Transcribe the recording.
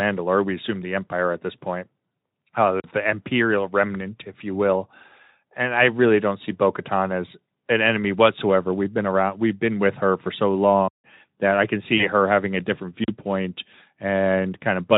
Mandalore. We assume the Empire at this point, uh, the Imperial remnant, if you will. And I really don't see Bo as an enemy whatsoever. We've been around, we've been with her for so long that I can see her having a different viewpoint and kind of